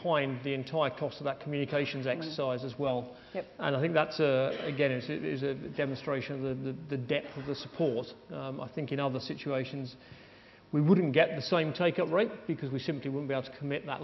behind the entire cost of that communications exercise as well. Yep. And I think that's, a, again, is a demonstration of the, the, the depth of the support. Um, I think in other situations, we wouldn't get the same take-up rate because we simply wouldn't be able to commit that